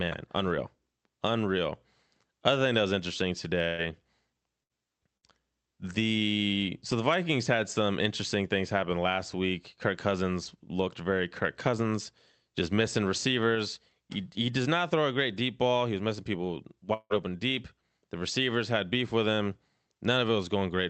Man, unreal, unreal. Other thing that was interesting today, the so the Vikings had some interesting things happen last week. Kirk Cousins looked very Kirk Cousins, just missing receivers. He, he does not throw a great deep ball. He was missing people wide open deep. The receivers had beef with him. None of it was going great